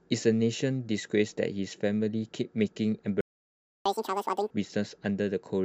it's A national disgrace that this family keeps making embarrassing troubles while doing business under the Korea